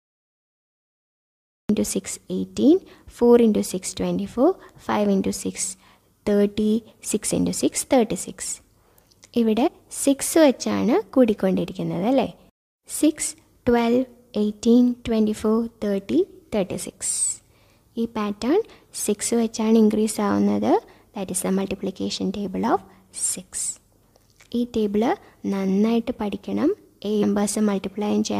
into six eighteen four into six twenty four five into six thirty six into six thirty six ഇവിടെ six വെച്ചാണ് കൂടിക്കൊണ്ടിരിക്കുന്നത് അല്ലേ six twelve eighteen twenty four thirty thirty six ഈ pattern six വെച്ചാണ് increase ആവുന്നത് that is the multiplication table of six ഈ table നന്നായിട്ട് പഠിക്കണം നമ്പേഴ്സ് മൾട്ടിപ്ലൈ ചെയ്യാൻ